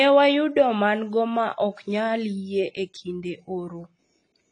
wayudo mango ma ok nyal yie e kinde oro.